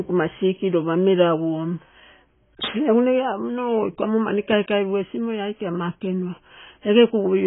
nkonma sick lopa meraguom egu nege apomino oo iko omo mani kaikai rugesimoi aike ama ekenua